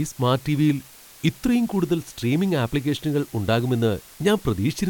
Smart ടിവിയിൽ ഇത്രയും കൂടുതൽ സ്ട്രീമിംഗ് ആപ്ലിക്കേഷനുകൾ ഉണ്ടാകുമെന്ന് ഞാൻ പ്രതീക്ഷിച്ചിരുന്നില്ല!